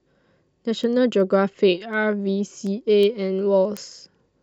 National Geographic R V C A and Wall's